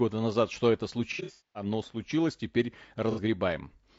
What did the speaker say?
года назад, что это случится. Оно случилось, теперь разгребаем.